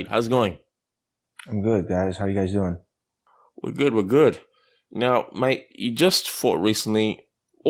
how's it going? I'm good, guys. How you guys doing? We're good. We're good. Now, mate, you just fought recently. What